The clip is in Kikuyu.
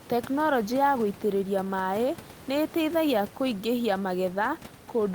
Tekinoronjĩ ya gũitĩrĩria maĩ nĩ ĩteithagia kũingĩhia magetha kũndũ